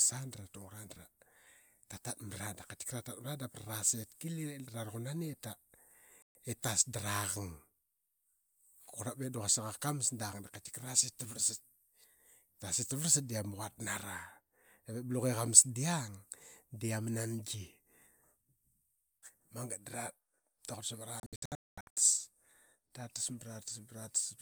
aa dara tu ngat da ra tatmat nangat. Ta tatmara dap parana sitkalira ra ruqunana i vet da qurlaqak kamas da qang diip tas ip ta varslat. I vip qak ka mas ba varsalt de ama quat na qa dap ivip ba quasik diama nangi naqa. Ta qut savara mis aa diip magat da ra tas. Ta tas ba na tas ba ra tas,